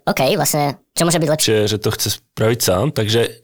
OK, vlastne čo môže byť lepšie, že to chce spraviť sám, takže